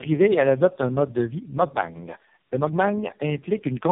arriver, elle adopte un mode de vie mukbang. Le mukbang implique une